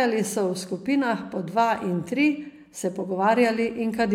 so v skupinah po dva in tri, se pogovarjali in